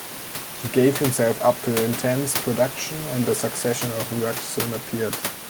He gave himself up to intense production, and a succession of works soon appeared.